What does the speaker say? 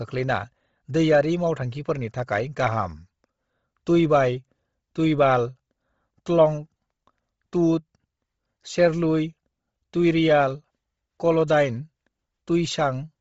खोख्लैना दैयारि मावथांखिफोरनि थाखाय गाहाम: तुईबाई, तुईबाल, त्लंग, टुट, सेरलुई, तुईरियाल, कल'डाइन, तुईचां,